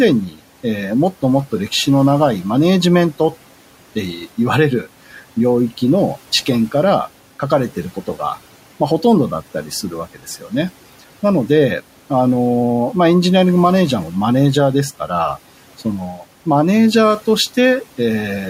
でに、えー、もっともっと歴史の長いマネージメントって言われる領域の知見から書かれてることが、まあ、ほとんどだったりするわけですよね。なので、あの、まあ、エンジニアリングマネージャーもマネージャーですから、その、マネージャーとして、え